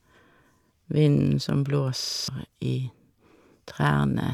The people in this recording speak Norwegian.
Vinden som blåser i trærne.